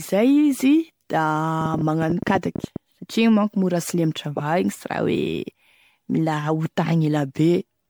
izay izy da magnano kadaky satria igny manko mora asilemitry avao igny sy raha hoe mila otaigny ela be,